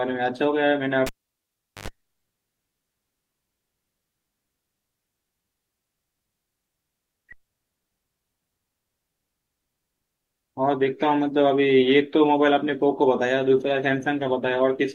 बारे में अच्छा हो गया यार मैंने आपको और देखता हूँ मतलब अभी एक तो मोबाइल आपने पोको बताया दूसरा सैमसंग का बताया और तीसरा